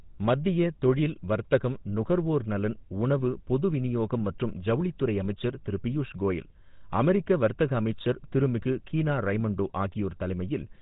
மத்திய தொழில், வர்த்தகம், நுகர்வோர் நலன், உணவு, பொது விநியோகம் மற்றும் ஜவுளித்துறை அமைச்சர் திரு பியூஷ் கோயல், அமெரிக்க வர்த்தக அமைச்சர் திருமிகு கீனா ரைமோண்டோ ஆகியோர் தலைமையில்